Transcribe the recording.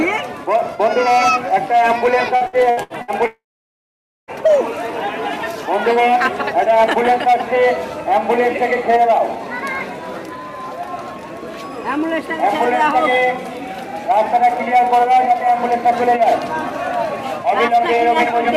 বন্ধুগণ একটা অ্যাম্বুলেন্স আসছে অ্যাম্বুলেন্সটাকে বন্ধুগণ একটা অ্যাম্বুলেন্স আসছে অ্যাম্বুলেন্সটাকে ছেড়ে দাও রাস্তাটা ক্লিয়ার করে দাও যাতে অ্যাম্বুলেন্সটা চলে যায় অবিলম্বে রবীন্দ্র